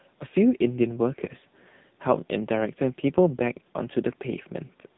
A few Indian workers helped in directing people back onto the pavement